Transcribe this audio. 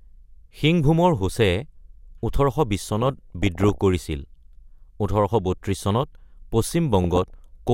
সিংভূমৰ হোচে ১৮২০ চনত বিদ্ৰোহ কৰিছিল, ১৮৩২ চনত পশ্চিম বংগত